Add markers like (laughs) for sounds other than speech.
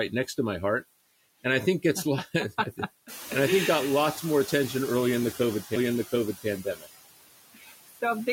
next to my heart. And I think gets, (laughs) and I think got lots more attention early in the COVID pandemic. So I'm